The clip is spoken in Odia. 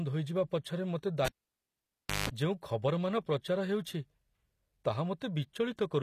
ହୋଇଯିବା ପଛରେ ମୋତେ ଯେଉଁ ଖବରମାନ ପ୍ରଚାର ହେଉଛି, ତାହା ମୋତେ ବିଚଳିତ